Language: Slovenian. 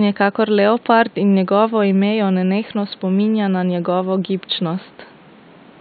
je kakor leopard, in njegovo ime jo nenehno spominja na njegovo gibčnost.